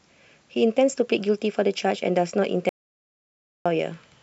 he intends to plead guilty for the charge and does not intend lawyer